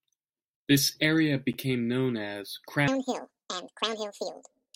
This area became known as Crown Hill and Crownhill Field.